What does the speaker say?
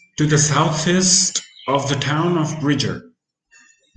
to the southeast of the town of Bridger.